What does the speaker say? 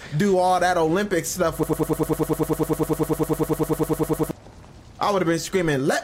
do all that Olympic stuff with I would have been screaming, let